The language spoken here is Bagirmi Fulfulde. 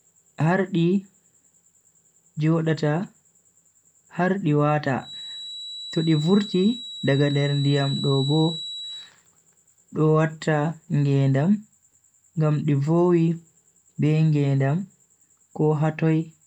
di wata. to di vurti daga nder ndiyam do bo do watta ngedam ngam di vowi be ngedam ko haton